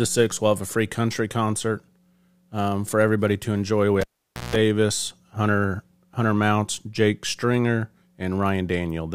to 6, we'll have a free country concert um, for everybody to enjoy. We Davis, Hunter Hunter Mounts, Jake Stringer, and Ryan Daniel. They'll